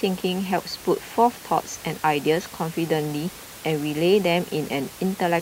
thinking helps put forth thoughts and ideas confidently and relay them in an intellectual